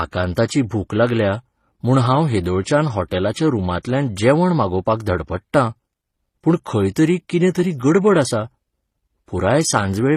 आकांताची भूक लागल्या म्हूण हांव हेदोळच्यान होटॅलाच्या रुमांतल्यान जेवण मागोवपाक धडपडटां, पूण खंय तरी कितें तरी गडबड आसा, पुराय सांजवेळ